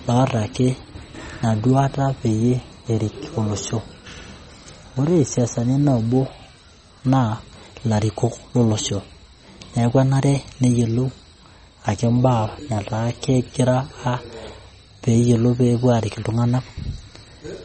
loota ake ina duare pee eret olosho. Ore isiasani naa ilarikok lolosho. Neeku enare ake peyiolou ake iba etaa kegira arik peyiolou peepuo aliki iltungana